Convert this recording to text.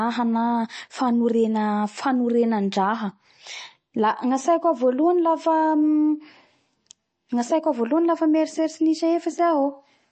raha na fanorena fanorena ndraha la gnatsaiko ao voalohany lafa mieritseritsy ny isa efatsy iaho o